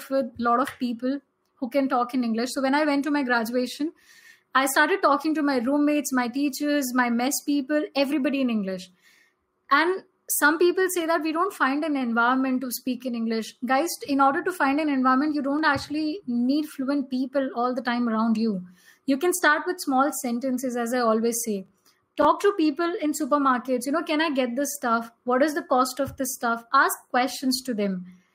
with a lot of people who can talk in English. So when I went to my graduation, I started talking to my roommates, my teachers, my mess people, everybody in English. And some people say that we don't find an environment to speak in English. Guys, in order to find an environment, you don't actually need fluent people all the time around you. You can start with small sentences, as I always say. Talk to people in supermarkets. You know, can I get this stuff? What is the cost of this stuff? Ask questions to them